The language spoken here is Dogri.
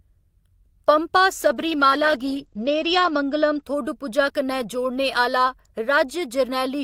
पम्पा सबरीमाला गी नेरियामंगलम थोडुपुझा कन्नै जोड़ने आह्‌‌‌ला राज्य जरनैली